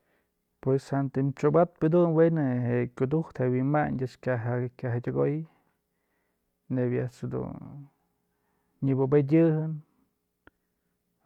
Pues jantë chyobad jedun we'en je'e kyuduj je'e wynmayn a'ax ka ja kya jadyëkoy neyb a'ax jedun nyëbubëdyëjnë